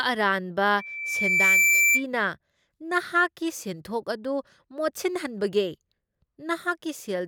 ꯑꯔꯥꯟꯕ ꯁꯦꯟꯗꯥꯟ ꯂꯝꯕꯤꯅ ꯅꯍꯥꯛꯀꯤ ꯁꯦꯟꯊꯣꯛ ꯑꯗꯨ ꯃꯣꯠꯁꯤꯟꯍꯟꯕꯒꯦ? ꯅꯍꯥꯛꯀꯤ ꯁꯦꯜ